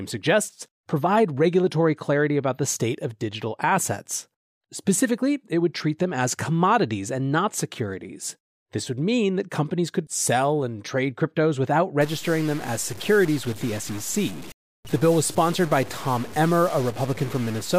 suggests, provide regulatory clarity about the state of digital assets. Specifically, it would treat them as commodities and not securities. This would mean that companies could sell and trade cryptos without registering them as securities with the SEC. The bill was sponsored by Tom Emmer, a Republican from Minnesota,